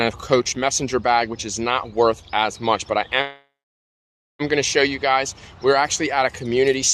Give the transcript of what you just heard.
a Coach Messenger bag, which is not worth as much. But I am going to show you guys. We're actually at a community